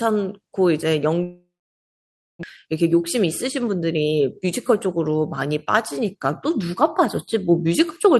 괜찮고 이제 연기에도 이렇게 욕심 있으신 분들이 뮤지컬 쪽으로 많이 빠지니까 또 누가 빠졌지? 뭐 뮤지컬 쪽을